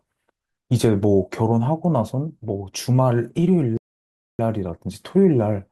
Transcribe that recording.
이제 뭐 결혼하고 나선 뭐 주말 일요일 날이라든지 토요일 날